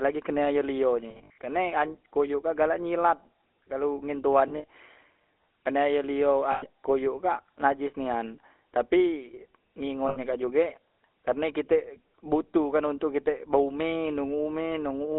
kene air lio nye karne kan koyok kak galak nyilat kalu ngen tuan nye karne air lio koyok kak najis nian, tapi ngingon nye kak juge karne kite butuh kan untuk kite behumeh nunggu humah nung